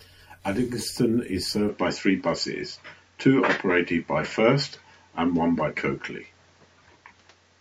Uddingston is served by three buses, two operated by First and one by Coakley.